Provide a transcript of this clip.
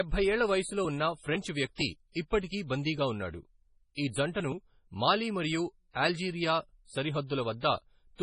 డబ్బై ఏళ్ల వయస్సులో ఉన్న ఫ్రెంచ్ వ్యక్తి ఇప్పటికీ బందీగా ఉన్నాడు, ఈ జంటను మాలి మరియు అల్జీరియా సరిహద్దుల వద్ద